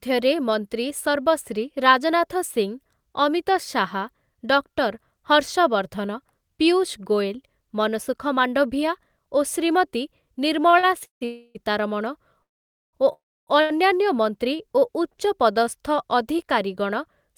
ମଧ୍ୟରେ ମନ୍ତ୍ରୀ ସର୍ବଶ୍ରୀ ରାଜନାଥ ସିଂ, ଅମିତ ଶାହା, ଡକ୍ଟର୍ ହର୍ଷବର୍ଦ୍ଧନ, ପୀୟୂଷ ଗୋଏଲ, ମନସୁଖ ମାଣ୍ଡଭିୟା ଓ ଶ୍ରୀମତୀ ନିର୍ମଳା ସୀତାରମଣ ଓ ଅନ୍ୟାନ୍ୟ ମନ୍ତ୍ରୀ ଓ ଉଚ୍ଚପଦସ୍ଥ ଅଧିକାରୀଗଣ